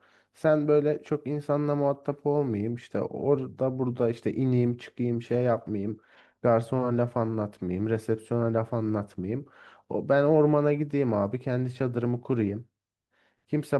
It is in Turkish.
Sen böyle çok insanla muhatap olmayayım. işte orada burada işte ineyim çıkayım şey yapmayayım. Garsona laf anlatmayayım. Resepsiyona laf anlatmayayım. O, ben ormana gideyim abi. Kendi çadırımı kurayım. Kimse